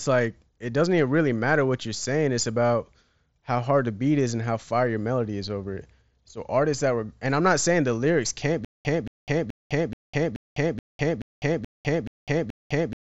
like it doesn't even really matter what you're saying. It's about how hard the beat is and how fire your melody is over it. So artists that were, and I'm not saying the lyrics can't be